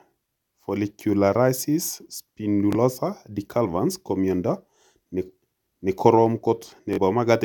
follicularis spinulosa decalvans ko miondo nekorom kot nepo magatet